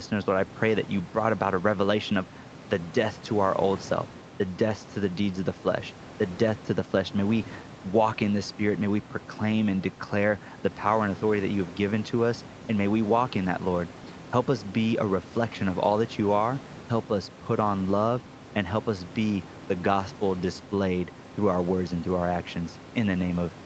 listeners. Lord, I pray that you brought about a revelation of the death to our old self the death to the deeds of the flesh, the death to the flesh. May we walk in the Spirit. May we proclaim and declare the power and authority that you have given to us. And may we walk in that, Lord. Help us be a reflection of all that you are. Help us put on love and help us be the gospel displayed through our words and through our actions in the name of